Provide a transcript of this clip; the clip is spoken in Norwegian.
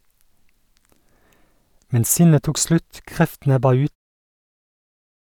Men sinnet tok slutt, kreftene ebba ut og stålet blei sløvt.